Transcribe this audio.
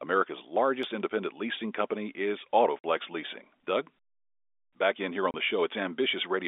America's largest independent leasing company is Autoflex Leasing. Doug? Back in here on the show, it's Ambitious Radio